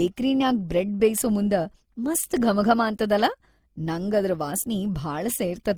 ಬೇಕ್ರಿನ್ಯಾಗ್‌ bread ಬೇಯ್ಸಮುಂದ ಮಸ್ತ್‌ ಘಮಘಮಾ ಅಂತದಲಾ ನಂಗ್ ಅದ್ರ ವಾಸ್ನಿ ಭಾಳ ಸೇರ್ತದ.